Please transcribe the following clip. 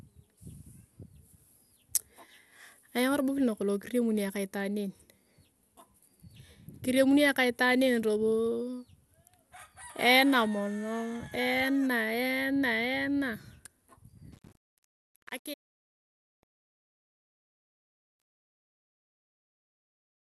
Ayong robo vile nakolong kiriemun ayong ka itaan en, kiriemun ayong ka itaan en roboo eyaana mono eyaana eyaara akiyanet toyen ngesi dang ekaa kiro atoyen ayong dang lokeng.